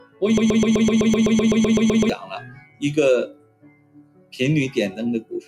我以讲了一个频率点灯的故事。